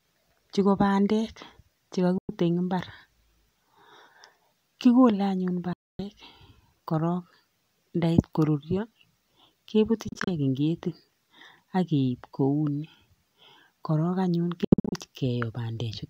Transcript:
Chuu ko pandeek che kakebuut en mbaar kikolee anyuun pandeek korog yeit koruryaa kebuut icheeg en ketit ak keib kou nii korog anyuun komuuch keyoo pandeek